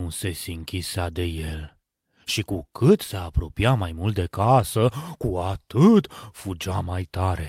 se sinchisea de el și cu cât se apropia mai mult de casă, cu atât fugea mai tare.